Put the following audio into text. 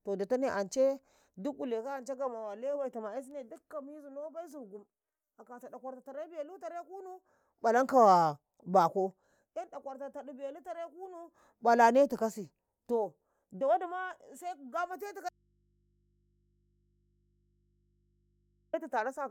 to difane ancai giɗ ilekau gamma lewaitumu aisine giɗ ka mizuno bai zugam akata ɗakwata tarai belu tarai kunnu ƃalanko bako "yan ɗakwarta taɗu belu, tarai kunnu ƃalantikasito do dowadi ma sai gamatetika ndetu caftasu a